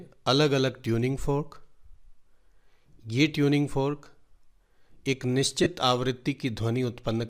अलग अलग tuning fork ये ट्यूनिंग फोर्क एक निश्चित आवृत्ति की ध्वनि उत्पन्न